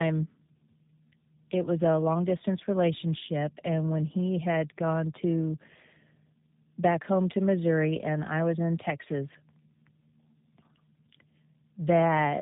time. It was a long distance relationship, and when he had gone to back home to Missouri and I was in Texas, that